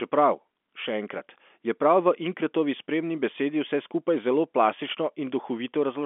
Čeprav, še enkrat, je prav v Inkretovi spremni besedi vse skupaj zelo plastično in duhovito